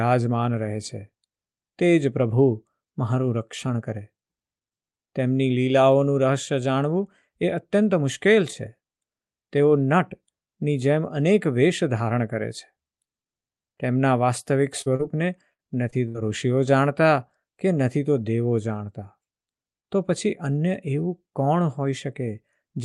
વિરાજમાન રહે છે તે જ પ્રભુ મારું રક્ષણ કરે તેમની લીલાઓનું રહસ્ય જાણવું એ અત્યંત મુશ્કેલ છે તેઓ નટની જેમ અનેક વેશ ધારણ કરે છે તેમના વાસ્તવિક સ્વરૂપને નથી તો ઋષિઓ જાણતા કે નથી તો દેવો જાણતા તો પછી અન્ય એવું કોણ હોઈ શકે